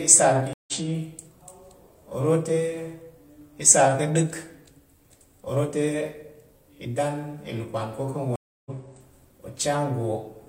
isar ki ishi oro te isar ka ɗək oro te i dan ilukwan ko ka̱ ocha nggo